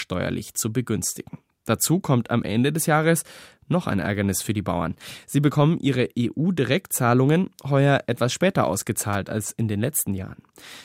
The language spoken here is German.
steuerlich zu begünstigen. Dazu kommt am Ende des Jahres noch ein Ärgernis für die Bauern. Sie bekommen ihre EU-Direktzahlungen heuer etwas später ausgezahlt als in den letzten Jahren.